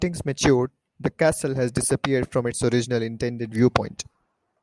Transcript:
matured, the castle has disappeared from its original intended viewpoint.